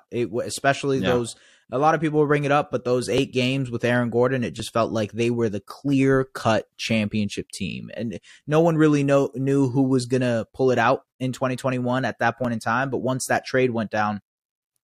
it especially yeah. those a lot of people bring it up but those eight games with aaron gordon it just felt like they were the clear cut championship team and no one really know, knew who was gonna pull it out in 2021 at that point in time but once that trade went down